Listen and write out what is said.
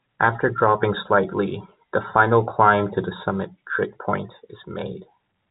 After dropping slightly the final climb to the summit trig-point is made.